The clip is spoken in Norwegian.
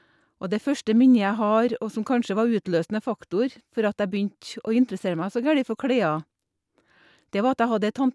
Og det første minnet jeg har, og som kanskje var utløsende faktor for at jeg begynte å interessere meg så gæli for klær, det var at jeg hadde ei tante